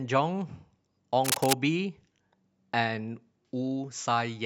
Jong Ong Koh Bee and Wu Tsai